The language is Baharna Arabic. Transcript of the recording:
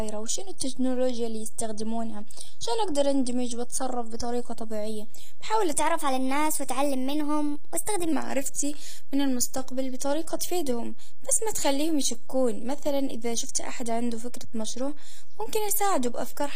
وشنو التكنولوجيا اللي يستخدمونها؟ عشان أقدر أندمج وأتصرف بطريقة طبيعية، عشان أقدر أتعرف على الناس وتعلم منهم، وأستخدم معرفتي من المستقبل بطريقة تفيدهم بس ما تخليهم يشكون مثلا إذا شفت أحد عنده فكرة مشروع ممكن يساعده بأفكار